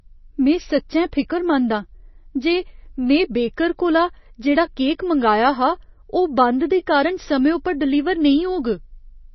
में सच्चैं फिकरमंद हा जे में बेकर कोला जेह्ड़ा केक मंगाया हा, ओह् बंद दे कारण समें उप्पर डलीवर नेईं होग।